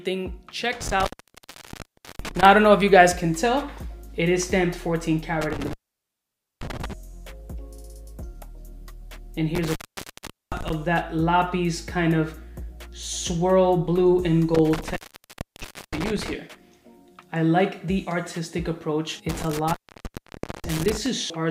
Everything checks Now, I don't know if you guys can tell, it is stamped 14 karat And here's of that lapis kind of swirl blue and here. I like the artistic approach. It's is hard